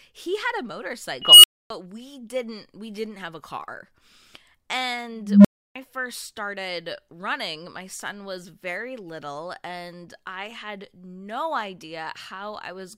He had a motorcycle, but we didn't we didn't have a car. And I first started running, my son was very little, and I had no idea how I was